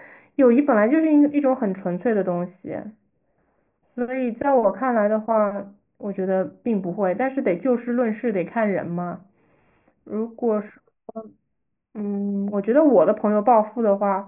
友谊本来就是一一种很纯粹的东西，所以在我看来的话，我觉得并不会。但是得就事论事，得看人嘛。如果说。嗯，我觉得我的朋友暴富的话，